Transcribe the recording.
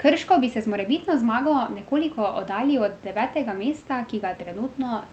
Krško bi se z morebitno zmago nekoliko oddaljil od devetega mesta, ki ga trenutno